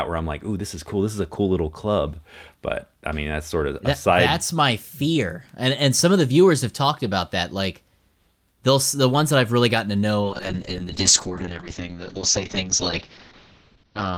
where I'm like, "Ooh, this is cool. This is a cool little club." But I mean, that's sort of that, That's my fear, and and some of the viewers have talked about that. Like, they'll the ones that I've really gotten to know and in the Discord and everything, they'll say things like,